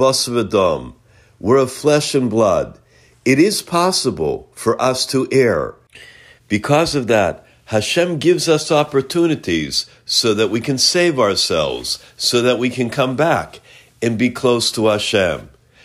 bus of dom. We're of flesh and blood. It is possible for us to err. Because of that, Hashem gives us opportunities so that we can save ourselves, so that we can come back and be close to Hashem.